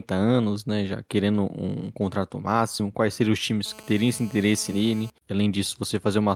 anos, né, já querendo um contrato máximo, quais seriam os times que teriam esse interesse nele. Além disso, você fazer uma